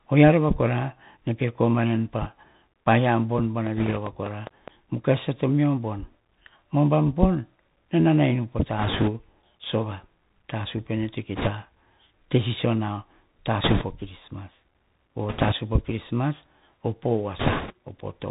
Oyia rova kora, nene pe komanai, pa paia bam buanavi kora, mukai sasa to mio bon, ubom bon nene namai nu po tasu, sova, tasu pene to kita te sisio na tasus po krismas. Pove tasu po krismas, vopo voasa